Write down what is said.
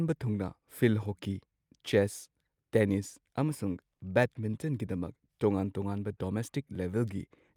ꯊꯨꯡꯅ field hockey, chess, tennis, ꯑꯃꯁꯨꯡ ꯕꯦꯗꯃꯤꯟꯇꯟꯒꯤꯗꯃꯛ ꯇꯣꯉꯥꯟ ꯇꯣꯉꯥꯟꯕ ꯗꯣꯃꯦꯁꯇꯤꯛ ꯂꯦꯚꯦꯜꯒꯤ